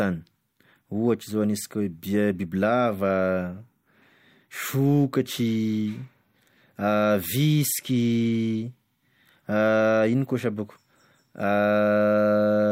tany, ohatry izao anisika hoe bia- bibilava ,sokatry visiky ino koa shabako